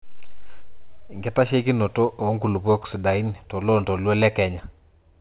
inkitaishekinoto oo nkulupuok sidain toloontoluo le Kenya